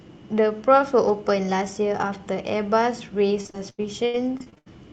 the probes were opened last year after Airbus raised suspicions